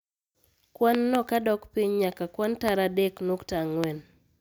Kwan no ka dok piny nyaka kwan tara adek nukta ang'wen